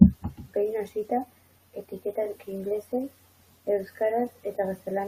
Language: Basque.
Behin hasita, etiketak ingelesez, euskaraz eta gaztelaniaz